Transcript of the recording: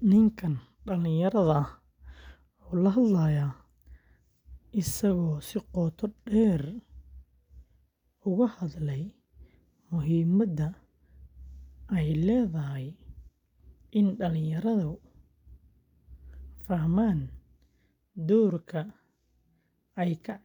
Ninkan dhalinyarada wuu la hadlayaa isagoo si qoto dheer uga hadlay muhiimadda ay leedahay in dhalinyaradu fahmaan doorka ay ka